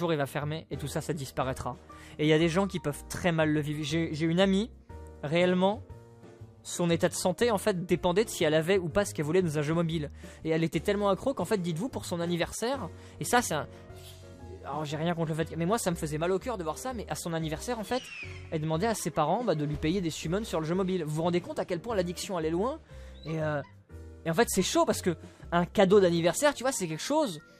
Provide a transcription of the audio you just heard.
jour il va fermer, et tout ça, ça disparaîtra. Et il y a des gens qui peuvent très mal le vivre, j'ai une amie, réellement, son état de santé en fait dépendait de si elle avait ou pas ce qu'elle voulait dans un jeu mobile. Et elle était tellement accro qu'en fait, dites-vous, pour son anniversaire, et ça c'est un alors j'ai rien contre le fait Mais moi ça me faisait mal au cœur de voir ça, mais à son anniversaire en fait, elle demandait à ses parents bah, de lui payer des summons sur le jeu mobile. Vous vous rendez compte à quel point l'addiction allait loin euh, et, en fait c'est chaud parce que un cadeau d'anniversaire, tu vois, c'est quelque chose...